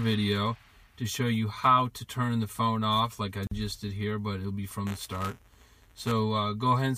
video to show you how to turn the phone off like I just did here, but it'll be from the start. So uh, go ahead and